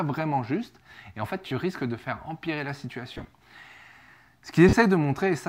vraiment juste et en fait tu risques de faire empirer la situation. Ce qu'il essaie de montrer, et ça